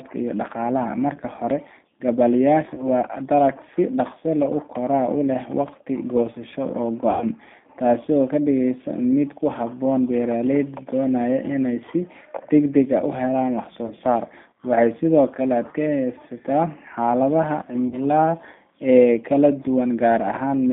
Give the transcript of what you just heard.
iyo dhaqaalaha. Marka hore, gabbaldayaha waa dalag si dhaqso ah u kora oo leh waqti goosasho oo gaaban, taasoo ka dhigaysa mid ku habboon beeraleyda doonaya inay si degdeg ah u helaan wax-soo-saar. Waxay sidoo kale u adkaysataa xaaladaha cimilada ee kala duwan, gaar ahaan